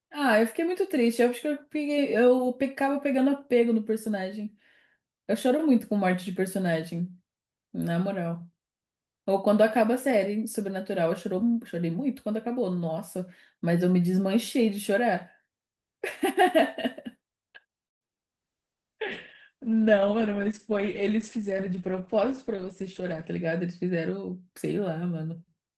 Ah, eu fiquei muito triste. Eu acho que eu peguei, eu pe- acabo pegando apego no personagem. Eu choro muito com morte de personagem, na moral. Ou quando acaba a série Sobrenatural, eu chorou, chorei muito quando acabou. Nossa, mas eu me desmanchei de chorar. Não, mano, mas foi. Eles fizeram de propósito pra você chorar, tá ligado? Eles fizeram, sei lá, mano.